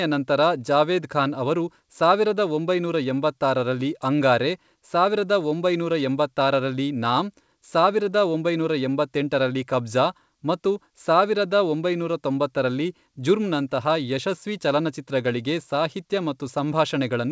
ನಂತರ, ಜಾವೇದ್ ಖಾನ್ ಅವರು ಸಾವಿರದ ಒಂಬೈನೂರ ಎಂಬತ್ತಾರರಲ್ಲಿ, ಅಂಗಾರೆ, ಸಾವಿರದ ಒಂಬೈನೂರ ಎಂಬತ್ತಾರರಲ್ಲಿ ನಾಮ್, ಸಾವಿರದ ಒಂಬೈನೂರ ಎಂಬತ್ತೆಂಟರಲ್ಲಿ ಕಬ್ಜಾ ಮತ್ತು ಸಾವಿರದ ಒಂಬೈನೂರ ತೊಂಬತ್ತರಲ್ಲಿ ಜುರ್ಮ್ನಂತಹ ಯಶಸ್ವಿ ಚಲನಚಿತ್ರಗಳಿಗೆ ಸಾಹಿತ್ಯ ಮತ್ತು ಸಂಭಾಷಣೆಗಳನ್ನು